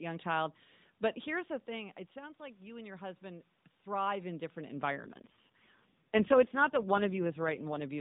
young child but here's the thing it sounds like you and your husband thrive in different environments and so it's not that one of you is right and one of you